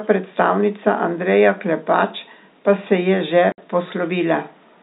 predstavnica Andreja Klepač pa se je že poslovila.